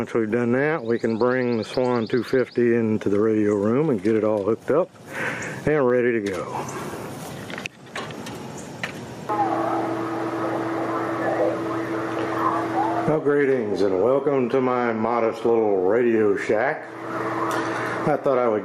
once we've done that, we can bring the Swan 250 into the radio room and get it all hooked up and ready to go. Well, greetings and welcome to my modest little radio shack. I thought I would